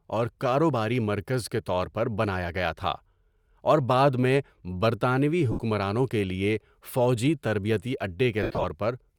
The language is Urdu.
اور کاروباری مرکز کے طور پر بنایا گیا تھا اور بعد میں برطانوی حکمرانوں کے لیے فوجی تربیتی اڈے کے طور پر